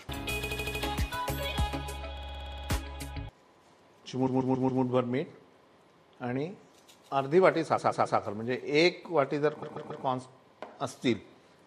चिमूटभर मीठ आणि अर्धी वाटी साखर म्हणजे एक वाटी जर कॉर्न असतील